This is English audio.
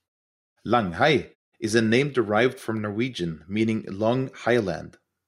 Langhei is a name derived from Norwegian meaning "long highland".